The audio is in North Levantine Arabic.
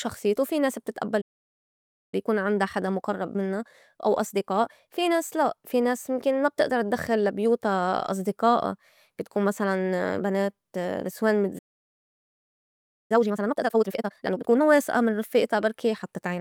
شخصيته. في ناس بتتئبّل يكون عندا حدا مُقرّب منّا أو أصدقاء في ناس لأ، في ناس مُمكن ما بتئدر تدخل لا بيوتا أصدقائها. بتكون مسلاً بنات نسوان متزوجة مسلاً ما بتئدر تفوّت رفِئتا لأنّو بتكون ما واسئة من رفِئتا بركي حطّت عينا